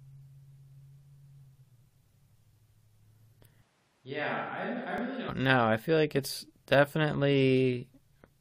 Yeah, I I really don't know. I feel like it's definitely